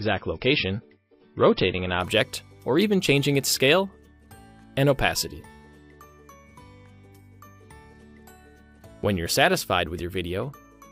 exact location, rotating an object, or even changing its scale and opacity. When you're satisfied with your video,